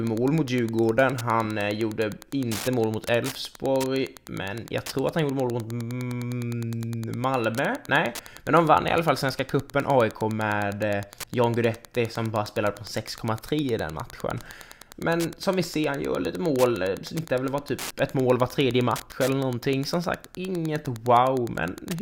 mål mot Djurgården, han eh, gjorde inte mål mot Elfsborg, men jag tror att han gjorde mål mot Malmö. Nej, men de vann i alla fall Svenska Kuppen AIK med eh, John Guidetti som bara spelade på 6,3 i den matchen. Men som vi ser, han gör lite mål, snittar väl var typ ett mål var tredje match eller någonting. Som sagt, inget wow, men